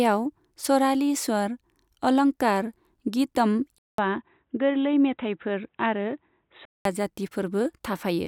बेयाव सराली स्वर, अलंकार, गीतम एबा गोरलै मेथाइफोर आरो स्वराजातिफोरबो थाफायो।